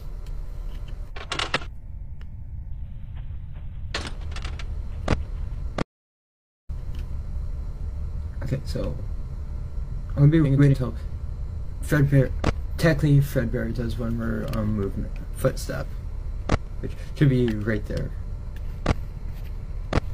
Okay, so I'm gonna be waiting until Fredbear, technically Fredbear does one more um, movement, footstep, which should be right there.